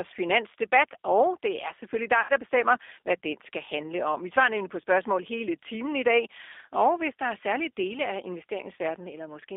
finansdebat, og det er selvfølgelig dig, der bestemmer, hvad den skal handle om. Vi svarer nemlig på spørgsmål hele timen i dag, og hvis der er særlige dele af investeringsverdenen, eller måske en